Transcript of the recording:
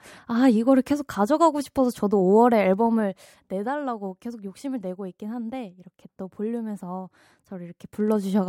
아, 이거를 계속 가져가고 싶어서 저도 5월에 앨범을 내달라고 계속 욕심을 내고 있긴 한데, 이렇게 또 볼륨에서 저를 이렇게 불러주셔가지고